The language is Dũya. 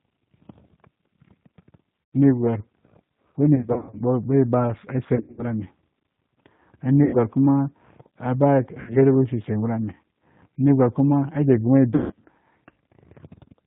anegwar ko uben wan aba sei gurami anegwar kuma aba gherubo sisei gurami negwar kuma agigubo